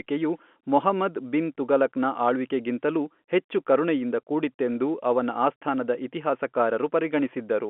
ಆಳ್ವಿಕೆಯು ಮುಹಮ್ಮದ್ ಬಿನ್ ತುಘಲಕ್ನ ಆಳ್ವಿಕೆಗಿಂತಲೂ ಹೆಚ್ಚು ಕರುಣೆಯಿಂದ ಕೂಡಿತ್ತೆಂದು ಅವನ ಆಸ್ಥಾನದ ಇತಿಹಾಸಕಾರರು ಪರಿಗಣಿಸಿದ್ದರು.